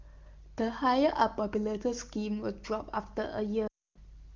the higher unpopular the scheme was dropped after A year